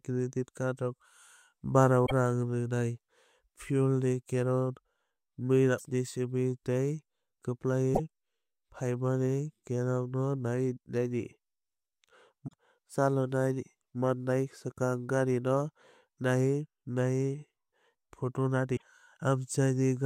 credit cardrok bharao rang rwnai. Fuel ni kerong ni simi tei kwplai phaimani kerong no naiwi naidi. chalonai mannai swkang gari no naiwi naiwi photo naidi. Amchaini